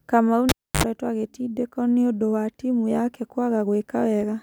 Kamau akoretwo agĩtindĩko nĩundũ wa timũ yake kwaga gwĩka wega.